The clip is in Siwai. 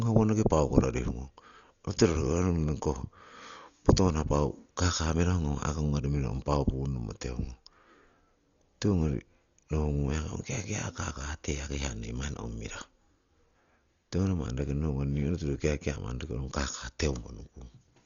owonoki pau koh rolihugon, kotoh roki ononoh koh patuwana paau kaka mirahu ngawakong ong paau mirahu punnomo teugon. Tiwogori nohugon ni orutiru kiakia manni roki hong kaka teumohugon.